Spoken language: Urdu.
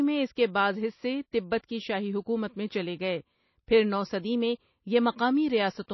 میں اس کے بعض حصے تبت کی شاہی حکومت میں چلے گئے پھر نو صدی میں یہ مقامی ریاستوں